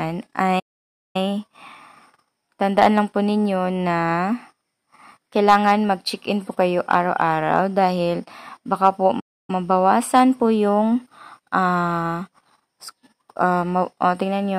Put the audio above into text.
ay tandaan lang po ninyo na kailangan mag-check-in po kayo araw-araw dahil baka po mabawasan po yung uh, uh, oh, tingnan nyo